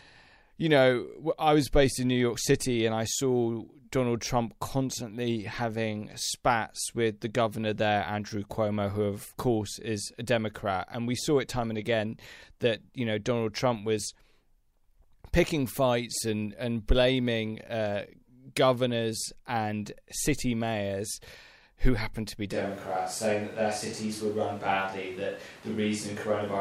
you know, I was based in New York City and I saw Donald Trump constantly having spats with the governor there, Andrew Cuomo, who, of course, is a Democrat. And we saw it time and again that, you know, Donald Trump was picking fights and, and blaming uh, governors and city mayors who happened to be Democrats, saying that their cities were run badly, that the reason coronavirus